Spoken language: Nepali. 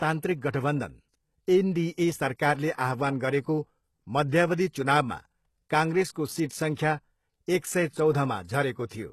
जनतान्त्रिक गठबन्धन, एनडिए, सरकारले आह्वान गरेको मध्यावधि चुनाउमा काङ्ग्रेसको सिट सङ्ख्या एक सय चौधमा झरेको थियो।